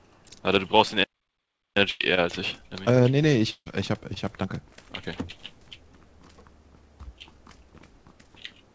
Warte, du brauchst den Energy eher als ich. Äh, nee, nee, ich ich hab, ich hab, danke. Okay.